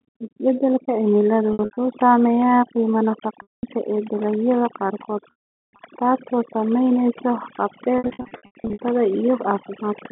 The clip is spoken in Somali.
Isbeddelka cimiladu wuxuu saameeyaa qiimaha nafaqeynta ee dalagyada qaarkood, taasoo saamaysa haqab-beelka cuntada iyo caafimaadka.